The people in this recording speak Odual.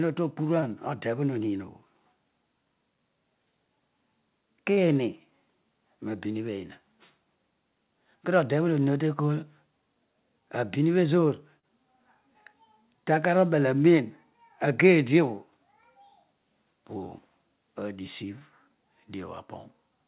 notu opuruan odebho ho hwobho kiini mi pana bho eeha kedio ode bho he haan obho tekool abin ebozoor takar obelaroen, agedi obho pa adisibhdiabh apor,